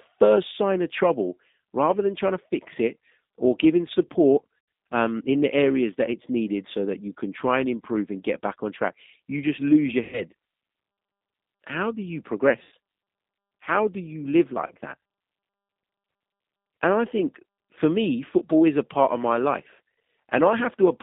first sign of trouble, rather than trying to fix it or giving support um, in the areas that it's needed so that you can try and improve and get back on track, you just lose your head. How do you progress? How do you live like that? And I think for me, football is a part of my life. And I have to